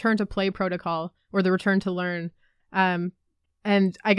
return to play protocol or the return to learn? Um, and I